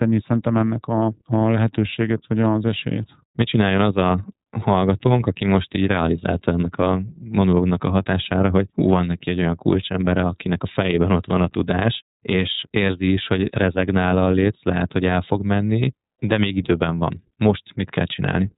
szerintem ennek a, a lehetőséget vagy az esélyét. Mit csináljon az a hallgatónk, aki most így realizálta ennek a monolognak a hatására, hogy ú, van neki egy olyan kulcsembere, akinek a fejében ott van a tudás, és érzi is, hogy rezegnál a létsz, lehet, hogy el fog menni, de még időben van. Most mit kell csinálni?